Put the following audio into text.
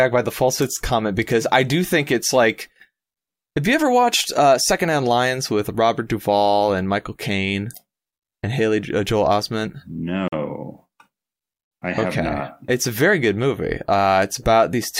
aback by the falsehoods comment because I do think it's like, have you ever watched uh, Secondhand Lions with Robert Duvall and Michael Caine? and Haley uh, Joel Osment? No, I have okay. not. It's a very good movie. Uh, it's about these